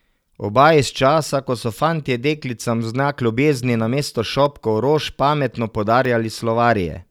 Oba iz časa, ko so fantje deklicam v znak ljubezni namesto šopkov rož pametno podarjali slovarje.